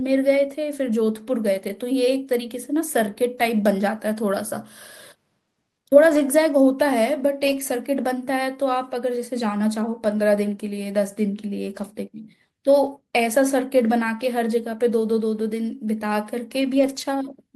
गए थे फिर जोधपुर गए थे तो ये एक तरीके से ना सर्किट टाइप बन जाता है थोड़ा सा थोड़ा zigzag होता है बट एक सर्किट बनता है तो आप अगर जैसे जाना चाहो पंद्रह दिन के लिए दस दिन के लिए एक हफ्ते के लिए तो ऐसा सर्किट बना के हर जगह पे दो दो दो दो दिन बिता करके भी अच्छा टूर